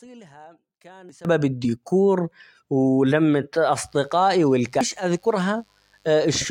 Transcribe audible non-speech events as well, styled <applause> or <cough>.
تفاصيلها كانت بسبب الديكور ,ولمة أصدقائي، والكعكة ،ليش أذكرها؟ <hesitation> الشعور